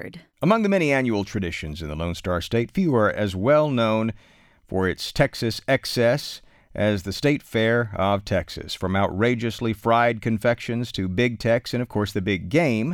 Among the many annual traditions in the Lone Star State, few are as well known for its Texas excess as the State Fair of Texas. From outrageously fried confections to Big Tex and, of course, the big game,